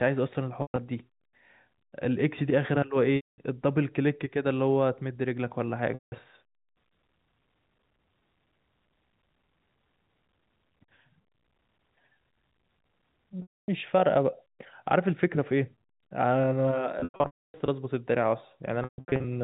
عايز اصلا الحوارات دي الاكس دي اخرها اللي هو ايه الدبل كليك كده اللي هو تمد رجلك ولا حاجة بس ما مش فارقة بقى عارف الفكرة في ايه انا الحوار بكسر اظبط الدراع اصلا يعني انا ممكن